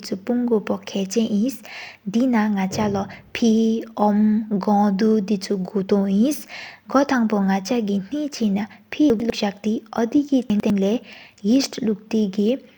ཕ་ལ་གི་ཆ་ཀ་དེ་ཕྱུར་སྤུང་གོ་འབོ་མཁན་ཆེན་ཨིན། དེ་ན་ནག་ཆ་ལོ་ཕེ། ཨོམ། གོ་དུ། དེ་ཕྱུར་གོ་ཏོ་ཨིན་གོ་ཐང་པུ་ནག་ཆ་གི། ནེ་ཆེ་ན་ཕེ་ལུག་ཟག་ཏེ། ཨོ་དེ་གི་ཐང་ལོ།